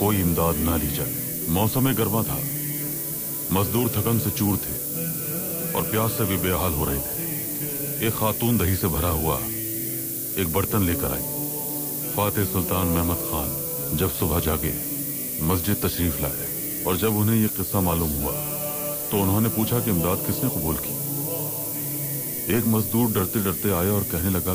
कोई इमदाद ना ली जाए मौसम गर्मा था मजदूर थकन से चूर थे और प्यास से भी बेहाल हो रहे थे एक खातून दही से भरा हुआ एक बर्तन लेकर आई फाते सुल्तान महमद खान जब सुबह जागे मस्जिद तशरीफ लाए और जब उन्हें यह किस्सा मालूम हुआ तो उन्होंने पूछा कि इमदाद किसने कबूल की एक मजदूर डरते डरते आया और कहने लगा